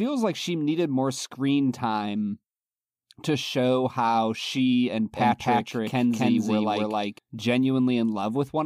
feels like she needed more screen time to show how she and Patrick Kenzie were like genuinely in love with one